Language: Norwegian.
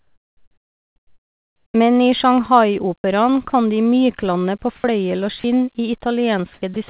Men i Shanghai-operaen kan de myklande på fløyel og skinn i italienske